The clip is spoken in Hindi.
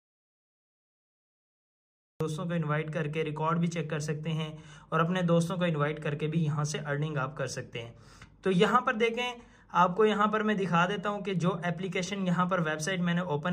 दोस्तों को इनवाइट करके रिकॉर्ड भी चेक कर सकते हैं और अपने दोस्तों को इनवाइट करके भी यहां से अर्निंग आप कर सकते हैं तो यहां पर देखें आपको यहाँ पर मैं दिखा देता हूँ कि जो एप्लीकेशन यहाँ पर वेबसाइट मैंने ओपन